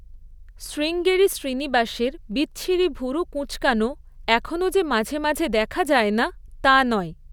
শ্রীঙ্গেরি শ্রীনিবাসের, বিচ্ছিরি ভুরু কুঁচকানো এখনও যে মাঝে মাঝে দেখা যায় না তা নয়।